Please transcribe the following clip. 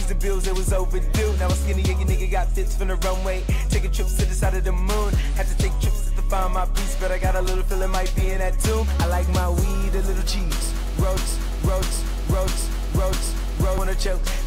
Cause the bills, it was overdue. Now I'm skinny, and your nigga got fits from the runway. Taking trips to the side of the moon. Had to take trips to find my peace, but I got a little feeling might be in that tomb. I like my weed, a little cheese. Roll wanna choke.